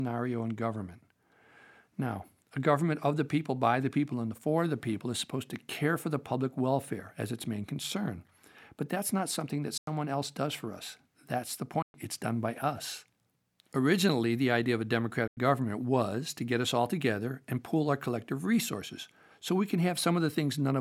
scenario in government. Now, a government of the people, by the people, and for the people is supposed to care for the public welfare as its main concern. But that's not something that someone else does for us. That's the point. It's done by us. Originally, the idea of a democratic government was to get us all together and pool our collective resources so we can have some of the things none